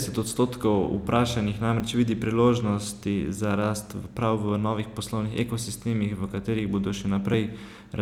odstotkov vprašanih namreč vidi priložnosti za rast prav v novih poslovnih ekosistemih, v katerih bodo še naprej